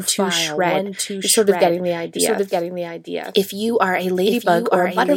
file, one to shred. You're sort of getting the idea. If you are a